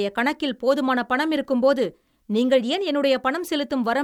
கணக்கில் போதுமான பணம் இருக்கும்போது நீங்கள் ஏன் என்னுடைய பணம் செலுததும்